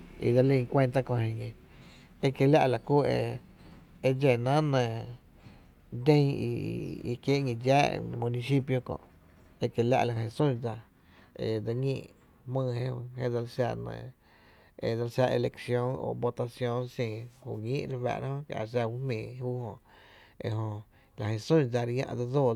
i dse lín cuenta kö jiñi e kieña’ la kú e dxénaá´’ nɇɇ la ku i xin den nɇɇ i kien ñó’ dxáá’ municipio kö’ e kieña’ la’ la jy sún dsa e dse ñíí’ jmýy je dse xa eleción o votación xin juñíi’ re fá’ra jö a exa ju jmíi e re era júu jö, la jyn sún dsa dse dsóo